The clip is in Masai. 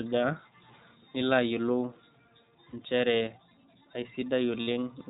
asujaa, nilo ayiolou nchere, aisidai oleng,